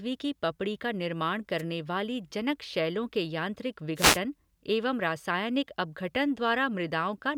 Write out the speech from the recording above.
की पपड़ी का निर्माण करने वाली जनक शैलों के यांत्रिक विघटन एवं रासायनिक अपघटन द्वारा मृदाओं का